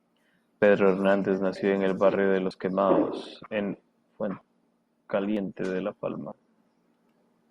Pedro Hernández nació en el barrio de Los Quemados, en Fuencaliente de La Palma.